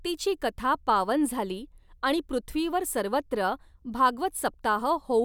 भक्तीची कथा पावन झाली आणि पृथ्वीवर सर्वत्र भागवतसप्ताह होऊ